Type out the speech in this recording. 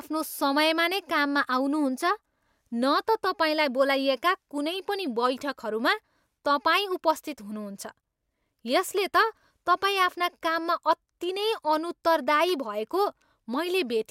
आफ्नो समयमा नै काममा आउनु हुन्छ न त तपाईँलाई बोलाइएका कुनै पनि बैठकहरूमा तपाईँ उपस्थित हुनुहुन्छ, यसले त तपाईँ आफ्ना काममा अति नै अनुत्तरदायी भएको मैले